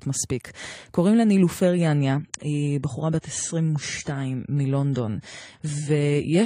מספיק. קוראים לה נילופר יניה, היא בחורה בת 22 מלונדון, ויש